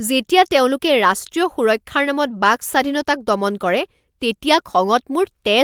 যেতিয়া তেওঁলোকে ৰাষ্ট্ৰীয় সুৰক্ষাৰ নামত বাক স্বাধীনতাক দমন কৰে তেতিয়া খঙত মোৰ তেজ